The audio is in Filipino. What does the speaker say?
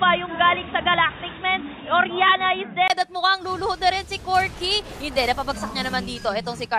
pa yung galing sa Galactic Men. Oriana is dead at mukhang luluhod na rin si Corky. Hindi, napabagsak niya naman dito. Itong si Carl.